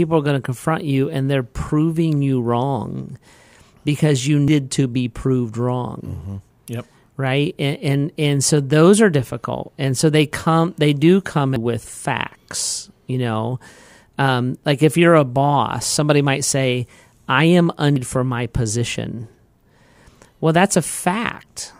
people are going to confront you, and they're proving you wrong because you needed to be proved wrong. Mm-hmm right and, and, and so those are difficult and so they come they do come with facts you know um, like if you're a boss somebody might say i am underpaid for my position well that's a fact